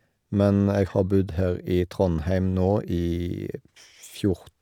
Men jeg har bodd her i Trondheim nå i fjorten